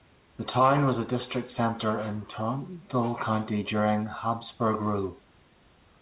The town was a district center in Torontal County during Habsburg rule.